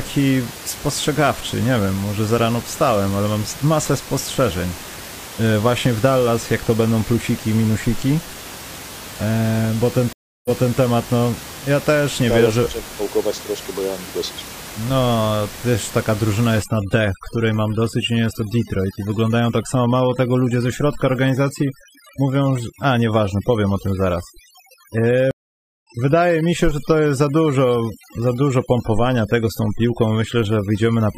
taki spostrzegawczy. Nie wiem, może za rano wstałem, ale mam masę spostrzeżeń. E, właśnie w Dallas, jak to będą plusiki i minusiki. E, bo ten temat, no. Ja też nie Dallas wierzę. Muszę pałkować troszkę, bo ja mam ich dosyć. No, też taka drużyna jest na D, której mam dosyć, i nie jest to Detroit. I wyglądają tak samo mało tego ludzie ze środka organizacji mówią, że... A, nieważne, powiem o tym zaraz. E, wydaje mi się, że to jest za dużo, za dużo pompowania tego z tą piłką. Myślę, że wyjdziemy na